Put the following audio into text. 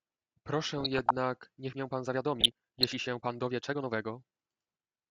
"Proszę jednak, niech mię pan zawiadomi, jeżeli się p. dowie czego nowego."